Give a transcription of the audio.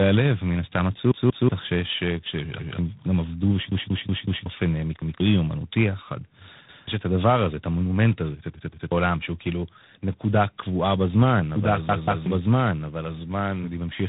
לב, מן הסתם עצוב, בטח שיש, אה, כשאחים גם עבדו ושיתפו פעולה באופן אה, מקצועי, אומנותי יחד. אז יש את הדבר הזה, את המונומנט הזה, את אצלך בעולם, שהוא כאילו נקודה קבועה בזמן, אבל הזמן, אתם יודעים, ממשיך